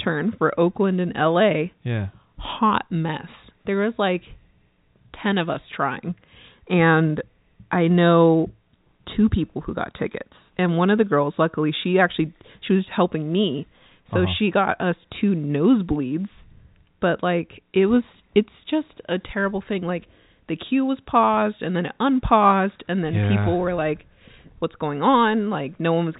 turn for Oakland and LA. Yeah. Hot mess. There was like 10 of us trying. And I know two people who got tickets. And one of the girls, luckily, she actually she was helping me. So uh-huh. she got us two nosebleeds. But like it was it's just a terrible thing. Like the queue was paused and then it unpaused and then yeah. people were like what's going on. Like no one was